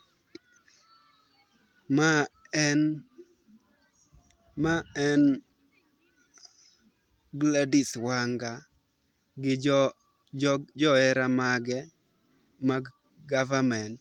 ma en Gladys Wanga gi johera mag mag government